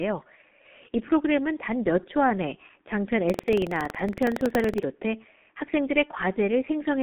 이 프로그램은 단 몇 초 안에 장편 에세이나 단편 소설을 비롯해 학생들의 과제를 생성해내고